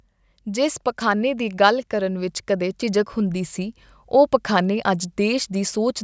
ਜਿਸ ਪਖਾਨੇ ਦੀ ਗੱਲ ਕਰਨ ਵਿੱਚ ਕਦੇ ਝਿਝਕ ਹੁੰਦੀ ਸੀ, ਉਹ ਪਖਾਨੇ ਅੱਜ ਦੇਸ਼ ਦੀ ਸੋਚ